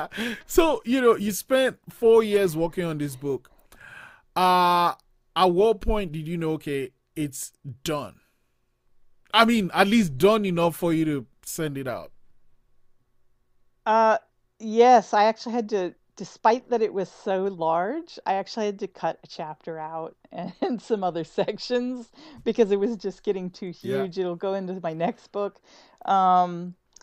So, you know, you spent four years working on this book. Uh at what point did you know okay, it's done? I mean, at least done enough for you to send it out. Uh yes, I actually had to despite that it was so large, I actually had to cut a chapter out and some other sections because it was just getting too huge. Yeah. It'll go into my next book. Um,